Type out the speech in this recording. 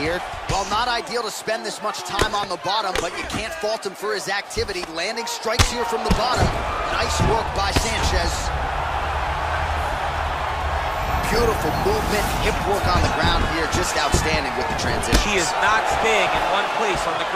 here. Well, not ideal to spend this much time on the bottom, but you can't fault him for his activity. Landing strikes here from the bottom. Nice work by Sanchez. Beautiful movement, hip work on the ground here, just outstanding with the transition. He is not staying in one place on the